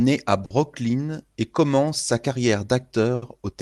naît à Brooklyn et commence sa carrière d'acteur au